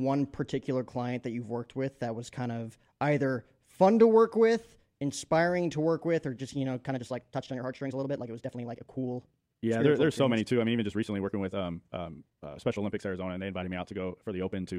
one particular client that you've worked with that was kind of either fun to work with? inspiring to work with or just you know kind of just like touched on your heartstrings a little bit like it was definitely like a cool yeah there, there's so many too i mean even just recently working with um, um, uh, special olympics arizona and they invited me out to go for the open to